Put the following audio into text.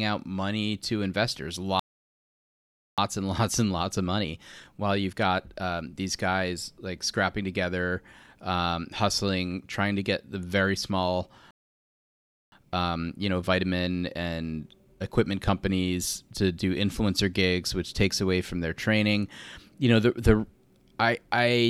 out money to investors, lots and lots and lots of money, while you've got um, these guys like scrapping together, um, hustling, trying to get the very small, um, you know, vitamin and equipment companies to do influencer gigs, which takes away from their training. You know, the the I I